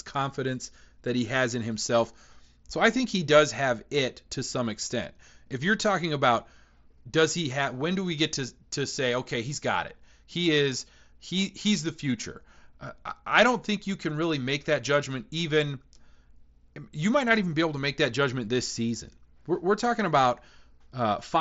confidence that he has in himself. So I think he does have it to some extent. If you're talking about does he have, when do we get to, to say, okay, he's got it? He is he he's the future. Uh, I don't think you can really make that judgment. Even you might not even be able to make that judgment this season. We're, we're talking about uh, five